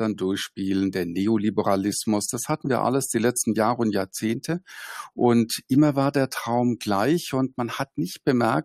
dann durchspielen. Der Neoliberalismus, das hatten wir alles die letzten Jahre und Jahrzehnte und immer war der Traum gleich und man hat nicht bemerkt,